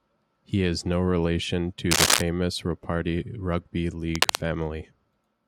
He is no relation to the famous Ropati rugby league family.